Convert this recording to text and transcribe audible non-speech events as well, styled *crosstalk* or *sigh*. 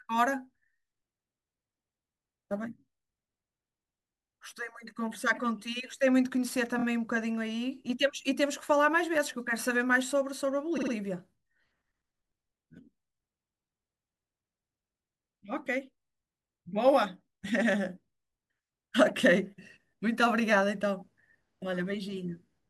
agora. Está bem? Gostei muito de conversar contigo, gostei muito de conhecer também um bocadinho aí. E temos, e temos que falar mais vezes, que eu quero saber mais sobre, sobre a Bolívia. Ok. Boa! *laughs* *laughs* Ok. Muito obrigada, então. Olha, beijinho.